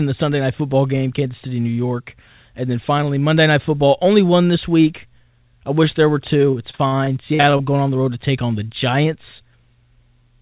the Sunday night football game, Kansas City, New York. And then finally, Monday night football, only one this week. I wish there were two. It's fine. Seattle going on the road to take on the Giants.